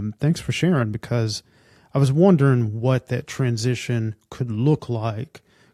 thanks for sharing because I was wondering what that transition could look like